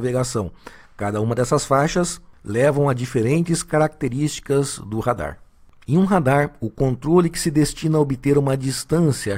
navegação. Cada uma dessas faixas levam a diferentes características do radar. Em um radar, o controle que se destina a obter uma distância é